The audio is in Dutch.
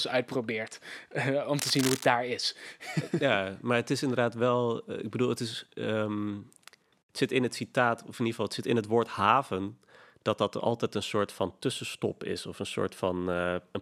uitprobeert om te zien hoe het daar is. ja, maar het is inderdaad wel, ik bedoel, het is, ehm, het zit in het citaat, of in ieder geval, het zit in het woord haven dat dat altijd een soort van tussenstop is of een soort van eh, een